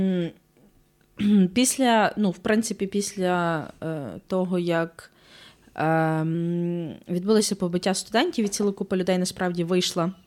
після, ну, в принципі, після е, того, як е, відбулося побиття студентів, і ціла купа людей насправді вийшла е,